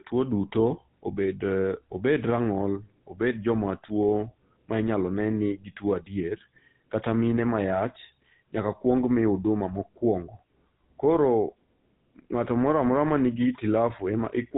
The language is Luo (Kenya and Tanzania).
jotuo duto obed obed rang'ol, obed joma tuo ma inyalo ne ni gituo adier kata mine mayach nyaka kuong mi huduma mokuongo. Koro ng'ato ang'ata man gi ]itilafu ema